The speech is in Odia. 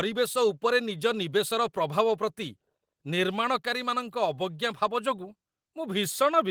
ପରିବେଶ ଉପରେ ନିଜ ନିବେଶର ପ୍ରଭାବ ପ୍ରତି ନିର୍ମାଣକାରୀମାନଙ୍କ ଅବଜ୍ଞା ଭାବ ଯୋଗୁଁ ମୁଁ ଭୀଷଣ